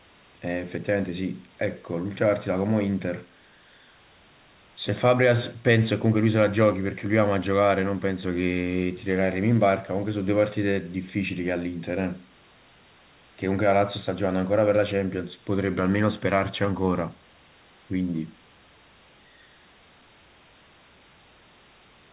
Eh, effettivamente sì. Ecco, l'ultima partita Como Inter. Se Fabregas penso che comunque lui se la giochi perché lui ama giocare, non penso che tirerà il remi in barca, comunque sono due partite difficili che ha l'Inter, eh che comunque la Lazio sta giocando ancora per la Champions, potrebbe almeno sperarci ancora. Quindi,